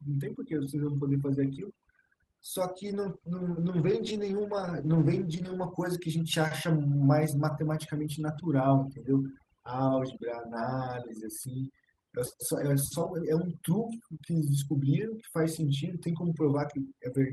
Não tem por que vocês não poder fazer aquilo. Só que não, não, não vem de nenhuma, não vem de nenhuma coisa que a gente acha mais matematicamente natural, entendeu? Álgebra, análise, assim. É só, é só, é um truque que eles descobriram que faz sentido, tem como provar que é